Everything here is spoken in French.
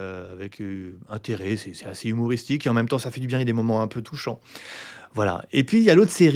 euh, avec intérêt, c'est assez humoristique et en même temps ça fait du bien, il y a des moments un peu touchants. Voilà. Et puis il y a l'autre série,